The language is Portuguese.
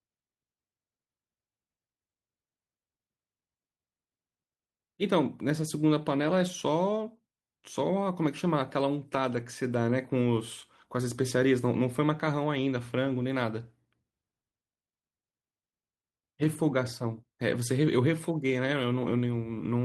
Então, nessa segunda panela é só, só, como é que chama? Aquela untada que você dá, né? Com os, com as especiarias. Não, não foi macarrão ainda, frango, nem nada. Refogação. É, você, re- eu refoguei, né? Eu não, eu não, não